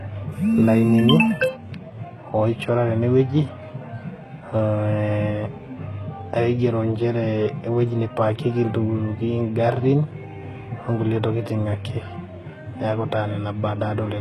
ilainini oichora tenewueji, oigero nchere ewueji nipakieki iltukituki ingarin ,onkulie tokitin ake niaku nena baa